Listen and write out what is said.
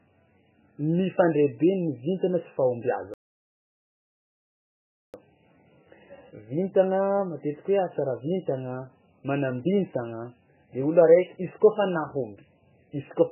mifandray be ny vintana sy fahombiazana, vintagna matetika hoe: ah, tsara vintagna, manam-bintagna de ôlo araiky izy kaofa nahomby izy kaofa